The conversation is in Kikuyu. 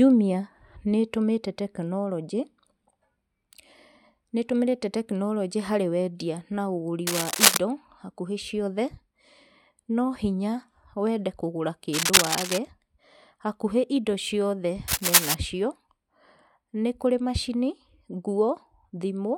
Jumia nĩ ĩtũmĩte tekinoronjĩ, nĩ ĩtũmĩrĩte tekinoronjĩ harĩ wendia na ũgũri wa indo hakuhĩ ciothe. No hinya wende kũgũra kĩndũ wage, hakuhĩ indo ciothe me nacio. Nĩ kũrĩ macini, nguo, thimũ,